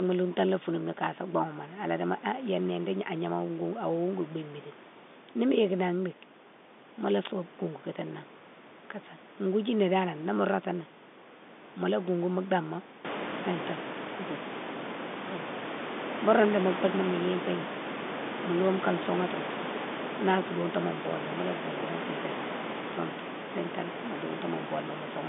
lountan ma lé founoume ni kasa boughoumoni, alasa dima ha gnané di a gnama wougou, awa wougou bine midine. Ni mo yike dane dike mola sobe goungou koté nan kasa, gouidjina dana ni mo rotani mola goungou mo dama sintane gouidjide roumtou. Mo roudou mo boude na mo yitighi mo lome ka soughatima, mo nansi doutane mo boulima, mola goungou nan titane romtou, sintane, mo doutou mo bolima mo soughane